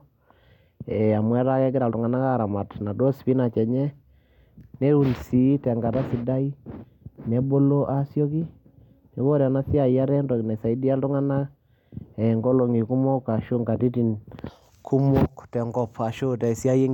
amu etaa kegira iltunganak aaramat inaduoo skuma enye. netum sii tenkata sidai, nebulu aasioki, neku ore ena siai etaa entoki naisidia iltunganak inkolongi kumok ashu inkatitin, kumok tenkop ashu tesiai